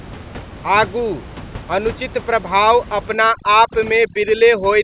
आगू, अनुचित प्रभाव अपना आपमे बिरले होइत